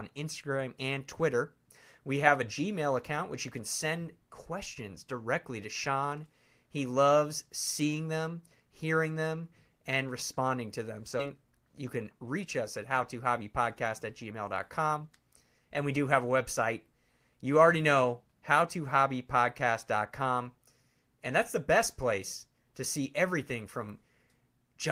Instagram and Twitter. We have a Gmail account which you can send questions directly to Sean. He loves seeing them, hearing them, and responding to them. So anything, you can reach us at howtohobbypodcast at gmail.com. And we do have a website. You already know howtohobbypodcast.com. And that's the best place to see everything from